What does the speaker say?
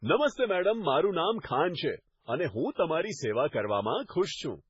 નમસ્તે મેડમ, મારું નામ ખાન છે અને હું તમારી સેવા કરવામાં ખુશ છું.